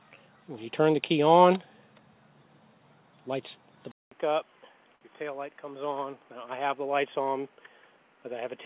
When you turn the key on, lights the bike up, your tail light comes on. Now I have the lights on, but I have a tendency to